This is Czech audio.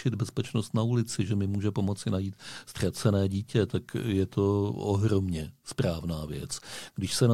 bezpečnost na ulici, že mi může pomoci najít ztracené dítě, tak je to ohromně správná věc. Když se na